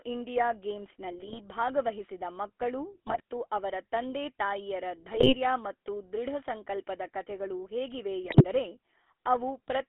India games ನಲ್ಲಿ ಭಾಗವಹಿಸಿದ ಮಕ್ಕಳು ಮತ್ತು ಅವರ ತಂದೆ ತಾಯಿಯರ ಧೈರ್ಯ ಮತ್ತು ಧೃಢ ಸಂಕಲ್ಪದ ಕಥೆಗಳು ಹೇಗಿವೆ ಎಂದರೆ ಅವು